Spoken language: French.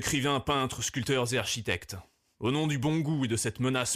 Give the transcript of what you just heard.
écrivains, peintres, sculpteurs et architectes, au nom du bon goût et de cette menace